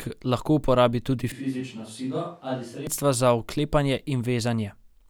lahko uporabi tudi fizično silo ali sredstva za vklepanje in vezanje.